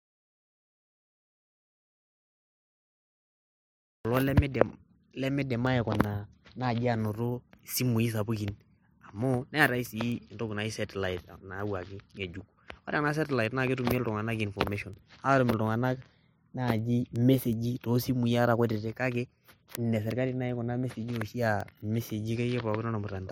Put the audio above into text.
kulo lemeidim aikuna najii anoto isimui sapukin amuu neetae najii sii entoki naji setlite nayawuaki ng'ejuk ore ena setlite naa ketumie iltung'anak information aatum iltung'anak naaji imeseji too simui ata kutitik kake ine sirkali naji kuna meseji akeyie pookin ormutantao.